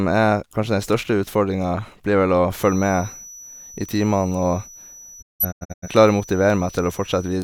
er kanskje den største utfordringa, blir vel å følge med i timene og klare å motivere meg til å fortsette videre